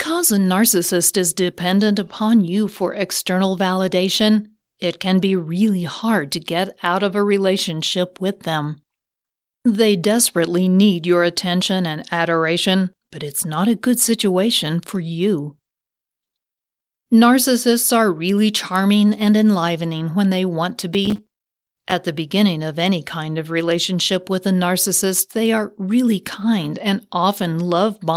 because a narcissist is dependent upon you for external validation, it can be really hard to get out of a relationship with them. They desperately need your attention and adoration, but it's not a good situation for you. Narcissists are really charming and enlivening when they want to be. At the beginning of any kind of relationship with a narcissist, they are really kind and often love